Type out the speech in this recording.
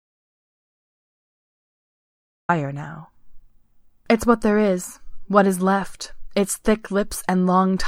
fire now. It's what there is, what is left, its thick lips and long